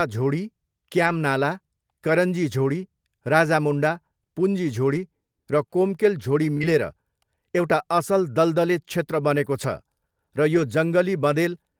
झोडी, क्याम नाला, करन्जी झोडी, राजामुण्डा, पुन्जी झोडी र कोम्केल झोडी मिलेर एउटा असल दलदले क्षेत्र बनेको छ र यो जङ्गली बँदेल